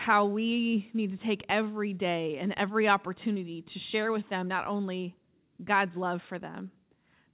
how we need to take every day and every opportunity to share with them not only God's love for them,